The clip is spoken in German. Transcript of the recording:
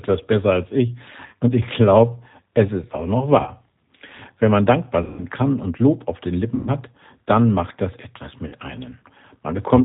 etwas besser als ich. Und ich glaube, es ist auch noch wahr. Wenn man dankbar kann und Lob auf den Lippen hat, dann macht das etwas mit einem. Man bekommt